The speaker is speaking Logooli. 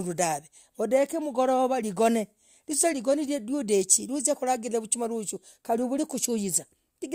dahv lisuzah ligonii no dechii nouzia kuria navuchimah vushuu kali uvul kushuzah chigirah